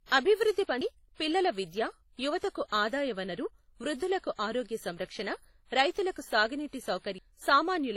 అభివృద్ధి పంచధార పిల్లల విద్య, యువతకు ఆదాయ వనరు, వృద్ధులకు ఆరోగ్య సంరక్షణ, రైతులకు సాగునీటి సౌకర్యాలు, సామాన్యులకు